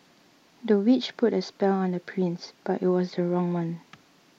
the witch put a spell on the prince but it was the wrong one